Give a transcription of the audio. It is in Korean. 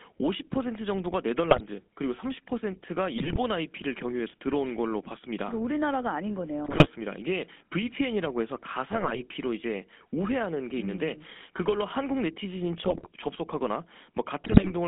50% 정도가 네덜란드 그리고 30%가 일본 IP를 경유해서 들어온 걸로 봤습니다. 그러니까 우리나라가 아닌 거네요. 그렇습니다. 이게 VPN이라고 해서 가상 IP로 이제 우회하는 게 있는데 음. 그걸로 한국 네티즌인 척 접속하거나 뭐 같은 행동을